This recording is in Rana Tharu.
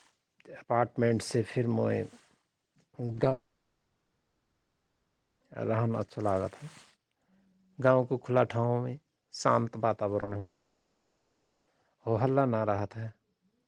अपार्टमेन्टसे फिर मोय रहन अच्छो लागत हय । गाउँको खुला ठाउँमे शान्त बातावरण । हो हल्ला ना रहतहय